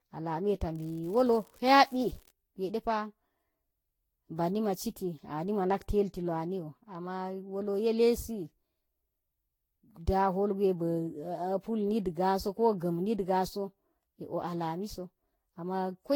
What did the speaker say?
a lami ye ta mbi woto wu wabi ta ni ma citi a nima tel ti luwani, ama wolo ye lesi, dazhol gwe pull nit gaso ko gam nitgaso, yek wo a lamiso, ama ma kay